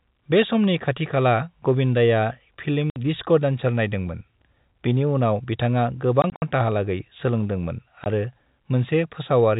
बे समनि खाथि-खाला, गविंदाया फिल्म डिस्क' डान्सार नायदोंमोन, बिनि उनाव बिथाङा गोबां घन्टाहालागै सोलोंदोंमोन आरो मोनसे फोसावारि